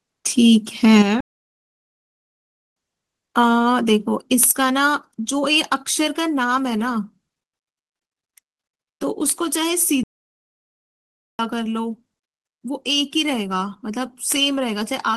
ठीक है आ देखो इसका ना जो ये अक्षर का नाम है ना तो उसको चाहे सीधा कर लो वो एक ही रहेगा मतलब सेम रहेगा चाहे